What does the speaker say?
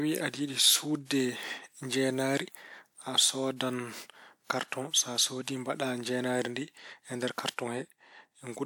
aɗa yiɗi suuɗde njeenaari, a soodan kartoŋ. So a soodi kartoŋ mbaɗa njeenaari ndi e nder kartoŋ he.